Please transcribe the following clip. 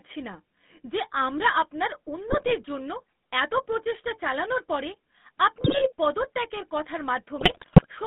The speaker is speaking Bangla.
পারছি না যে আমরা আপনার উন্নতির জন্য এত প্রচেষ্টা চালানোর পরে আপনি এই পদত্যাগের কথার মাধ্যমে